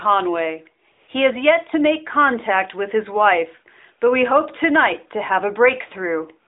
Conway? He has yet to make contact with his wife, but we hope tonight to have a breakthrough.